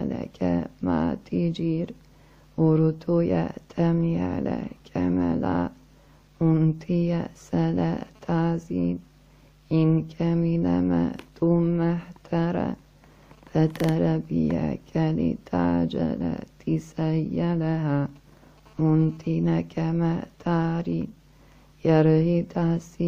لك ما تجير أردت يأتمي لك ملا أنتي سلا تازين إن كمل ما تم فتر كالي لتعجل تسيلها منتن كما تاري يرهي